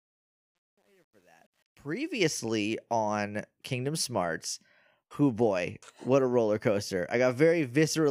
so, pretty excited for that. Previously on Kingdom Smarts, who boy, what a roller coaster. I got very viscerally